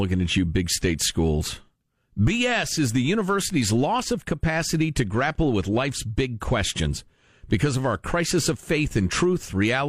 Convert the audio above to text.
looking at you, big state schools. BS is the university's loss of capacity to grapple with life's big questions because of our crisis of faith in truth, reality,